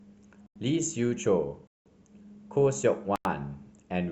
Lee Siew Choh Khoo Seok Wan and